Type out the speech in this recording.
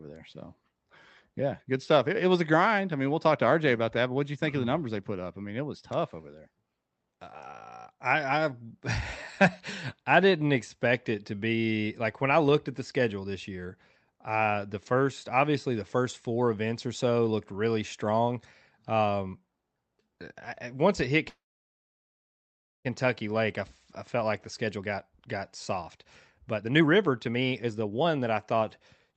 over there. So yeah, good stuff. It, it, was a grind. I mean, we'll talk to RJ about that. But what do you think of the mm-hmm. numbers they put up? I mean, it was tough over there. Uh, I I, I didn't expect it to be like when I looked at the schedule this year. Uh, the first, obviously, the first four events or so looked really strong. Um, I, once it hit Kentucky Lake, I, f- I felt like the schedule got got soft. But the New River to me is the one that I thought